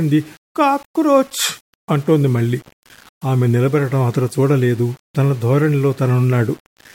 cockroach అంటోంది మళ్ళీ ఆమె నిలబెట్టడం అతడు చూడలేదు తన ధోరణిలో తనున్నాడు